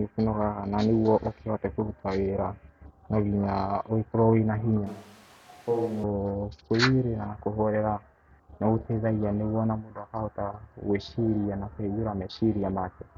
ũkĩnogaga na rĩu nĩguo ũhote kũruta wĩra, no nginya ũkorwo wĩna hinya koguo kwĩigĩrĩra na kũhorera nĩ gũteithagia nĩguo o na mũndũ akahota gwĩciria na kũingĩra meciria make.